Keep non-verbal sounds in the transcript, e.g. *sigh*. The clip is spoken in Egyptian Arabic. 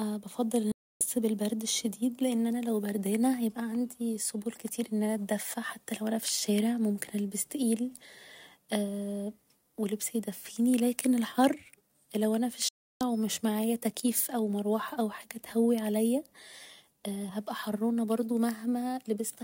بفضل أن احس بالبرد الشديد لأن أنا لو بردانة هيبقى عندي سبل كتير أن أنا أتدفى حتى لو أنا في الشارع ممكن البس تقيل *hesitation* و لبس يدفيني لكن الحر لو أنا في الشارع و مش معايا تكيف او مروحة او حاجة تهوي عليا هبقى حرانة برضه مهما لبست